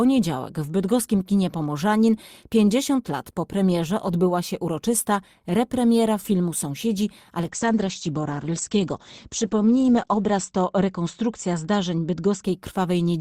poniedziałek w bydgoskim kinie Pomorzanin 50 lat po premierze odbyła się uroczysta repremiera filmu Sąsiedzi Aleksandra Ścibora-Rylskiego. Przypomnijmy, obraz to rekonstrukcja zdarzeń bydgoskiej Krwawej